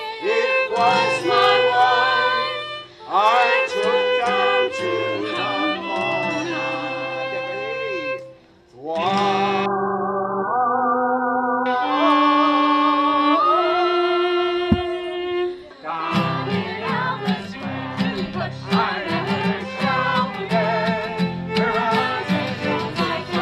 was my